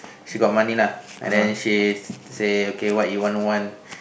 she got money uh and then she say okay what you want one